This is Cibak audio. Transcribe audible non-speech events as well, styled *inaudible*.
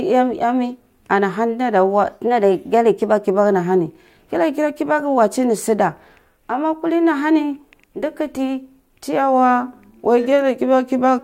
ehni ehmi anaha ni tu nda nda gyeli kibaku ni tu nda nda gyeli kibaku kibaku ni anahani gyali kibaku wasi nisuda ana kuli ni ana hana ni kati *unintelligible* akwa gyali gyali kibaku